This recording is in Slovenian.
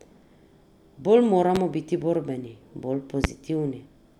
Bolj moramo biti borbeni, bolj pozitivni.